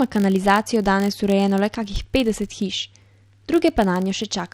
kanalizacijo danes urejeno le kakih petdeset hiš, druge pa nanjo še